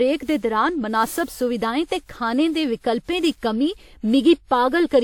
break दे दुरान मनासब सुविधाएं ते खाने दे विकल्पें दी कमी मिगी पागल करी